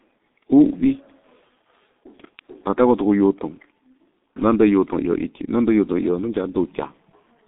uꞌvi ta takuan tuku yutun naa ndɨꞌɨ yutun iyo ityi naa ndɨꞌɨ yutun iyo nuu ndyaa ndutya